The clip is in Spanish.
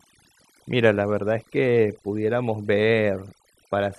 Mira, la verdad es que pudiéramos ver para hacer